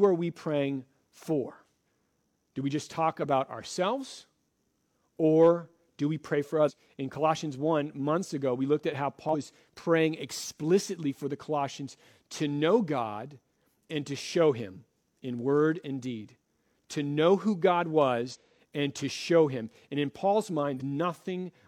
are we praying for? Do we just talk about ourselves or do we pray for In Colossians 1, months ago, we looked at how Paul was praying explicitly for the Colossians to know God and to show him in word and deed, to know who God was and to show him. And in Paul's mind, nothing